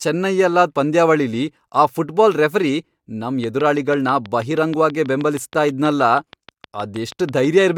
ಚೆನ್ನೈಯಲ್ಲಾದ್ ಪಂದ್ಯಾವಳಿಲಿ ಆ football referee ನಮ್ ಎದುರಾಳಿಗಳ್ನ ಬಹಿರಂಗ್ವಾಗೇ ಬೆಂಬಲಿಸ್ತಾ ಇದ್ನಲ್ಲ! ಅದೆಷ್ಟ್ ಧೈರ್ಯ